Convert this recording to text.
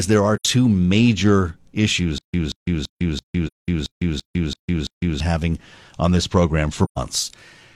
there are two major issues having on this program for months.